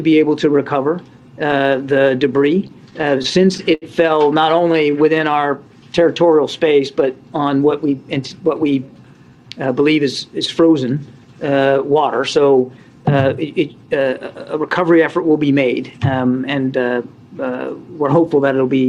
be able to recover uh, the debris uh, since it fell not only within our territorial space but on what we what we uh, believe is is frozen uh, water. So. It, a recovery effort will be made, um, and uh, we're hopeful that it'll be